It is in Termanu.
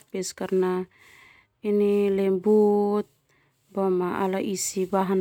lapis karna lembut boma ala isi bahan